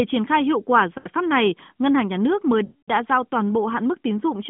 triển khai hiệu quả giải pháp này, Ngân hàng Nhà nước mới đã giao toàn bộ hạn mức tín dụng cho